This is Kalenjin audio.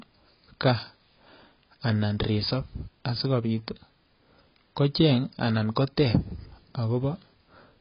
gaa Anan resop asikobit kocheng anan koteb agobo